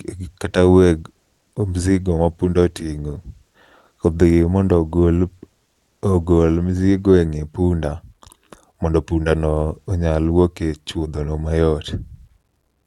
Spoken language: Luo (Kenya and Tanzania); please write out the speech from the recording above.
gi kata weg o mzigo ma punda oting'o odhi mondo ogol mzigo e ng'e punda. Mondo punda no onyal wuok e chuodho no mayot.